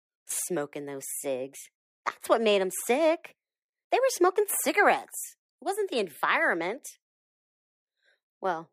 smoking those cigs. That's what made them sick. They were smoking cigarettes, it wasn't the environment. Well,